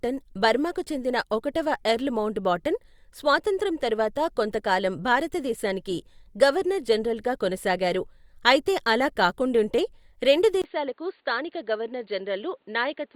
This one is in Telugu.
బాటన్, బర్మాకు చెందిన ఒకటవ ఎర్ల్ మౌంట్ బాటన్, స్వాతంత్ర్యం తర్వాత కొంతకాలం భారతదేశానికి గవర్నర్ జనరల్గా కొనసాగారు, అయితే అలా కాకుండింటే రెండు దేశాలకు స్థానిక గవర్నర్ జనరల్లు నాయకత్వం